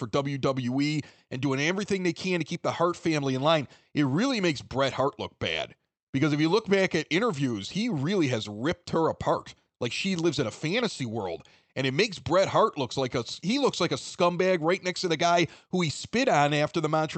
for WWE and doing everything they can to keep the Hart family in line. It really makes Bret Hart look bad because if you look back at interviews, he really has ripped her apart. Like she lives in a fantasy world and it makes Bret Hart looks like a he looks like a scumbag right next to the guy who he spit on after the Montreal